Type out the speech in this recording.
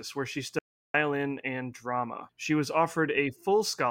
where she studied violin and drama. She was offered a full scholarship